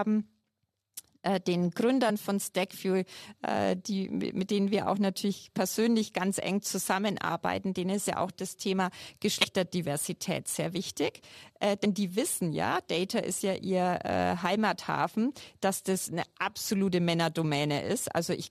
haben äh, den Gründern von Stackfuel, äh, die, mit denen wir auch natürlich persönlich ganz eng zusammenarbeiten. Denen ist ja auch das Thema Geschlechterdiversität sehr wichtig. Äh, denn die wissen ja, Data ist ja ihr äh, Heimathafen, dass das eine absolute Männerdomäne ist. Also ich